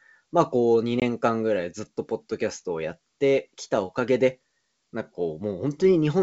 まあこう2年間ぐらいずっとポッドキャストをやってきたおかげで、なんかこうもう本当に日本